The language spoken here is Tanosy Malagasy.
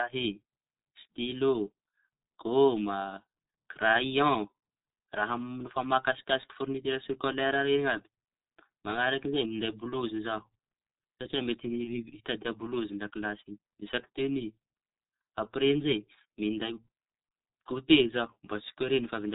kahie, stilô, goma, kraiô. Raha fa mahakasikasiky fornitira skolera reñy àby. Mañaraky zay minday bolozy zaho satria mety hitadia bolozy an-dakilasy iñy isaky tenia. Aprey añizay da minday gotey zaho mba tsy ho kere no fa avy